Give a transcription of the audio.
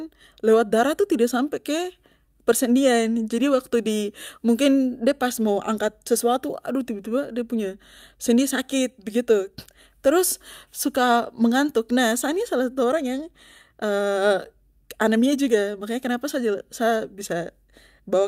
lewat darah itu tidak sampe ke persendian jadi waktu di mungkin de pas mo angkat sesuatu aduh tiba tiba de punya sendi sakit begitu trus suka mengantuk nah sa nih salah satu orang yang anemia juga makanya kenapa sa sa bisa bawa